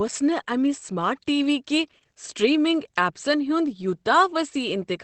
اوس نہٕ امہِ سمارٹ ٹی۔ وی كہِ سٹریمِنگ ایپسن ہنٛد یوٗتاہ وسیع انتخاب